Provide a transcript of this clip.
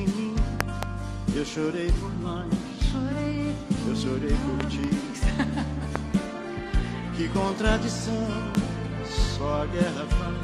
Eu chorei por nós, chorei por eu chorei nós. por ti. que contradição, só a guerra